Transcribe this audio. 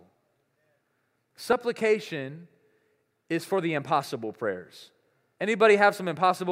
Supplication is for the impossible prayers. Anybody have some impossible